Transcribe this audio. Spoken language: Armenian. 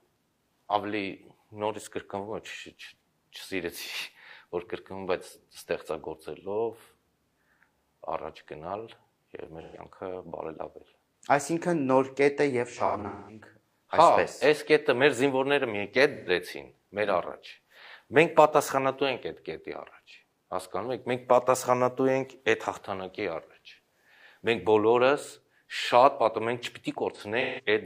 ավելի նորից կրկնվում է, չսիրեցի որ կրկնում, բայց ստեղծագործելով առաջ գնալ եւ մեր կյանքը բարելավել։ Այսինքն նոր կետը եւ շարունակենք հա, այսպես։ Հա, այս կետը մեր զինվորները մի կետ դրեցին մեր առաջ։ Ա Մենք պատասխանատու ենք այդ կետի առաջ։ Հասկանում եք, մենք պատասխանատու ենք այդ հաղթանակի առաջ։ Մենք բոլորս շատ պատում ենք չպիտի կորցնենք այդ